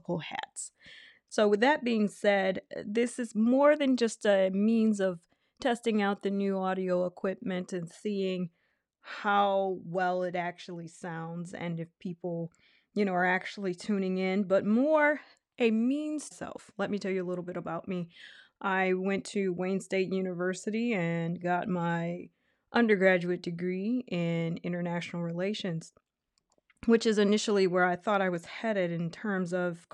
hats. So, with that being said, this is more than just a means of testing out the new audio equipment and seeing how well it actually sounds and if people, you know, are actually tuning in, but more a means myself. Let me tell you a little bit about me. I went to Wayne State University and got my undergraduate degree in international relations, which is initially where I thought I was headed in terms of